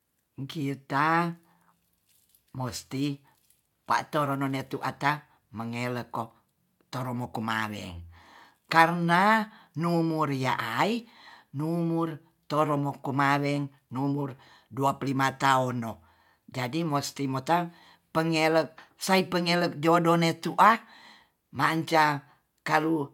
Kita mosti pateren ne mu ata mengeleko toro moko maren karna numurya ai numur toro moko maweng numur dua puluh lima tahun no jadi mosti mota pengele sai pengelek jodoh ne tu'a manca kalu